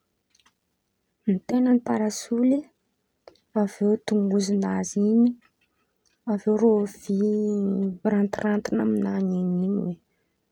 ny ten̈a ny parasoly, avy eo tongozonazy in̈y, avy eo irô vy mirantirantin̈a amin̈any in̈y oe,